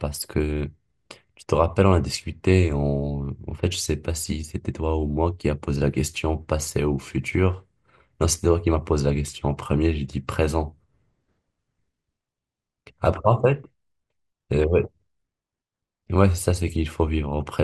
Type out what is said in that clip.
parce que tu te rappelles, on a discuté, on... en fait, je sais pas si c'était toi ou moi qui a posé la question passé ou futur. Non, c'était toi qui m'a posé la question en premier, j'ai dit présent. Après, en fait, euh, ouais, ouais, ça c'est qu'il faut vivre au